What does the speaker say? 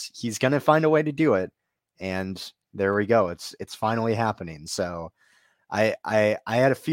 he's gonna find a way to do it. And there we go. It's it's finally happening. So I I I had a